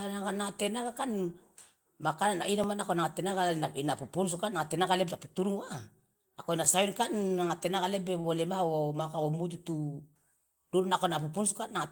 nanga tenaga kan makanan inomo nako nanga tenaga la ina pupunusu kan nanga tenaga lebe ja puturungu wa nako ina sawini kan nanga tenaga lebe wo lemah wo ma kawo mujutu duru nako wo pupunusu kan nanga